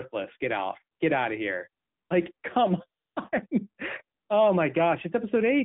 Worthless. Get off. Get out of here. Like, come on. oh my gosh. It's episode eight.